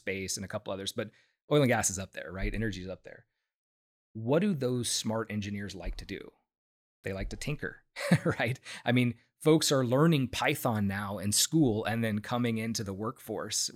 aerospace and a couple others, but oil and gas is up there, right? Energy is up there what do those smart engineers like to do? They like to tinker, right? I mean, folks are learning Python now in school and then coming into the workforce